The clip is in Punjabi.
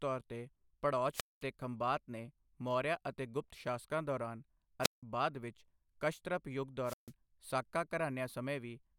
ਤੌਰ ਤੇ ਭੜੌਚ ਅਤੇ ਖੰਬਾਤ ਨੇ ਮੌਰੀਆ ਅਤੇ ਗੁਪਤ ਸ਼ਾਸਕਾਂ ਦੌਰਾਨ ਬਾਅਦ ਵਿੱਚ ਕਸ਼ਤ੍ਰਪ ਯੁੱਗ ਸਾਕਾ ਘਰਾਣਿਆਂ ਸਮੇਂ ਵੀ